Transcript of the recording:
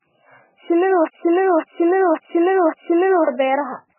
Shinnidu beeraha.